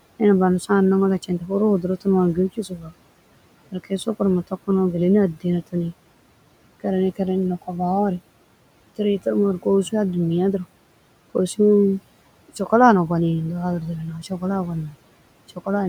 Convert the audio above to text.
iniba saru niŋila cendig uruu duro tunuwoo na giri cussu gissig. Ti kee sukur huma tokinoo gîleni addi na tuniĩ kelenii kelenii nokoo bahoore tîri tirimoore kôša addimiya duro kôšu cokola na goni indoo fadirde bênna ši cokola gonumere